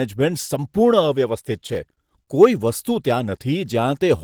Management સંપૂર્ણ અવ્યવસ્થિત છે. કોઈ વસ્તુ ત્યાં નથી, જ્યાં તે